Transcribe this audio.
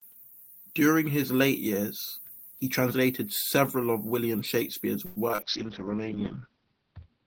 During his late years, he translated several of William Shakespeare's works into Romanian.